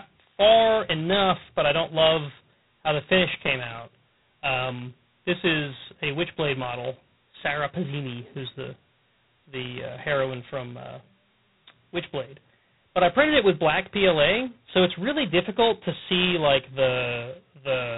far enough, but I don't love how the finish came out. Um, this is a Witchblade model, Sara Pezzini, who's the the uh, heroine from uh, Witchblade but I printed it with black PLA, so it's really difficult to see like the the